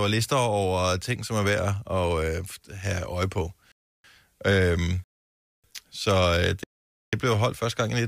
lister over ting, som er værd at øh, have øje på. Øhm, så øh, det blev holdt første gang i